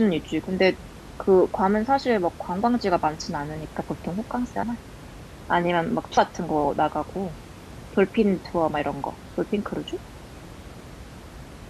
수는 있지. 근데 그 괌은 사실 막 관광지가 많진 않으니까 보통 호캉스 하잖아. 아니면 막 투어 같은 거 나가고, 돌핀 투어 막 이런 거. 돌핀 크루즈?